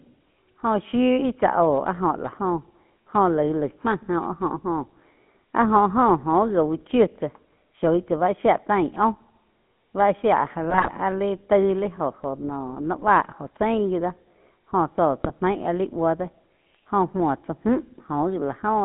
Jó shiu ih tsá óh áh joh la óh jó laig-laig má áh óh joh áh óh joh oh gi úh chiu tsá shói tsá báh shía tain óhh bá shía já la áh taig li joh noh ni bá joh chein gi do, jóh zóh tsá maí áh li búo do jóh múo tsá mju oh gi la oh